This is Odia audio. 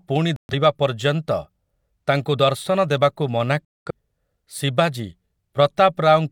ପୁଣି ଧରିବା ପର୍ଯ୍ୟନ୍ତ ତାଙ୍କୁ ଦର୍ଶନଦେବାକୁ ମନା ଶିବାଜୀ ପ୍ରତାପ୍ ରାଓଙ୍କୁ